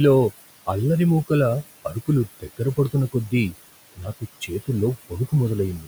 అల్లరి మూకల అరుపులు దగ్గర పడుతున్నకొద్దీ నాకు చేతుల్లో వణుకు మొదలయింది.